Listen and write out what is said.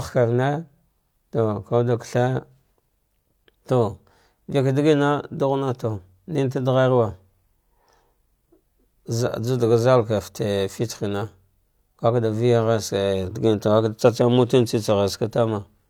ehatramo kawuda de katsaja to vik gadina dughnato mine ta daghawa zaa juch ga zalka fata fitrse hina kakada viyajhartsa digina ka tsatsar mutunci isa shalsaka tana